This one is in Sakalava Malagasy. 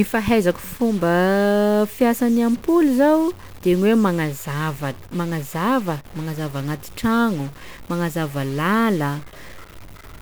fahaizako fomba fiasan'ny ampoly zao de gny hoe magnazava magnazava magnazava agnaty tragno, magnazava làla.